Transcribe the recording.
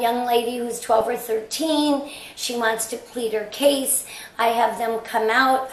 young lady who's 12 or 13, she wants to plead her case, I have them come out,